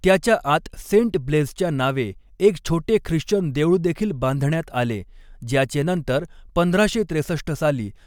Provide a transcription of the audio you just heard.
त्याच्या आत सेंट ब्लेझच्या नावे एक छोटे ख्रिश्चन देऊळदेखील बांधण्यात आले, ज्याचे नंतर पंधराशे त्रेसष्ट साली